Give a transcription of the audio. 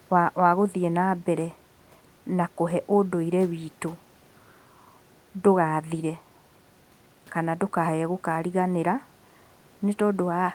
wa gũthiĩ na mbere na kũhe ũndũire witũ, ndũgathire kana ndũkae kũkariganĩra nĩ tondũ wa